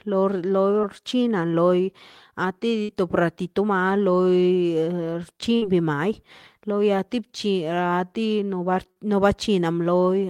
lor- lorchina an loi dito ratito ma loi xchinmbi mai loi a ti bchin a ti no bar chinnaꞌ loi